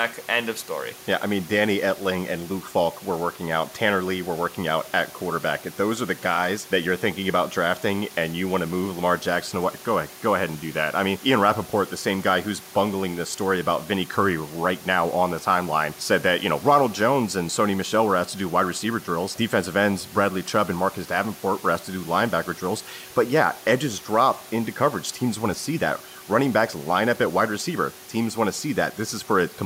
End of story. Yeah, I mean, Danny Etling and Luke Falk were working out. Tanner Lee were working out at quarterback. If those are the guys that you're thinking about drafting and you want to move Lamar Jackson away, go ahead, go ahead and do that. I mean, Ian Rapoport, the same guy who's bungling this story about Vinny Curry right now on the timeline, said that, you know, Ronald Jones and Sony Michel were asked to do wide receiver drills. Defensive ends, Bradley Chubb and Marcus Davenport were asked to do linebacker drills. But yeah, edges drop into coverage. Teams want to see that. Running backs line up at wide receiver Teams want to see that. This is for a